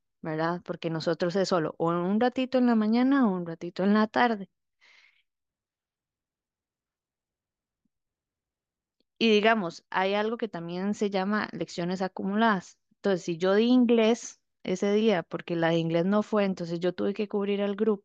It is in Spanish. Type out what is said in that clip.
¿verdad? Porque nosotros es solo o un ratito en la mañana o un ratito en la tarde. Y digamos, hay algo que también se llama lecciones acumuladas. Entonces, si yo di inglés ese día, porque la de inglés no fue, entonces yo tuve que cubrir al grupo,